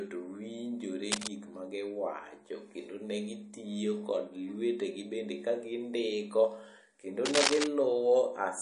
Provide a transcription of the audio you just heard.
to winjore gik magiwacho. Kendo ne gitiyo kod lwetegi bende ka gindiko kendo ne giluwo